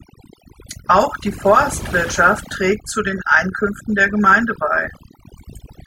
Auch die Forstwirtschaft trägt zu den Einkünften der Gemeinde bei.